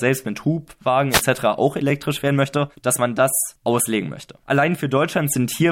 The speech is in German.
selbst mit Hubwagen etc. auch elektrisch werden möchte, dass man das auslegen möchte. Allein für Deutschland sind hier